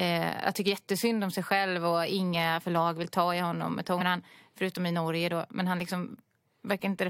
Eh, jag tycker jättesynd om sig själv och inga förlag vill ta i honom med tång. Men han, förutom i Norge då, men han liksom verkar inte